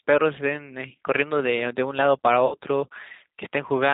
perros estén eh, corriendo de, de un lado para otro, que estén